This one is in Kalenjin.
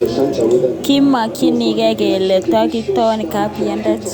Kimakikiker kele totkoek kapelindet ako eng betusiek log koek kapelindet.